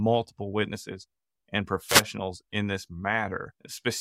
multiple witnesses and professionals in this matter.